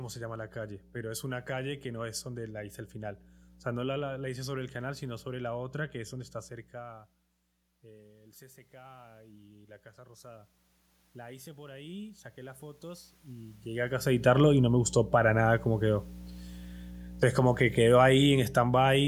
cómo se llama la calle, pero es una calle que no es donde la hice al final. O sea, no la, la, hice sobre el canal, sino sobre la otra, que es donde está cerca eh, el CCK y la Casa Rosada. La hice por ahí, saqué las fotos y llegué a casa a editarlo y no me gustó para nada cómo quedó. Entonces como que quedó ahí en stand-by,